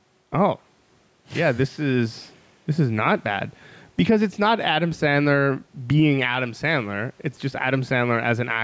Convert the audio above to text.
oh, yeah, this is this is not bad because it's not Adam Sandler being Adam Sandler. It's just Adam Sandler as an